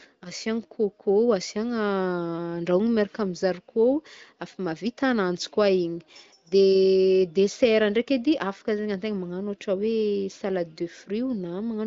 asiagny côcô, asiagna, andrahoigny miaraka amy zarikô efa mahavita agnanjy koa igny de dessert ndraiky edy afaka zagny antegna magnagno ôhatra hoe salade de fruit i na